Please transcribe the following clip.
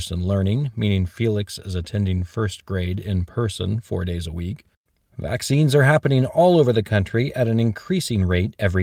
person learning, meaning Felix is attending first grade in person four days a week. Vaccines are happening all over the country at an increasing rate every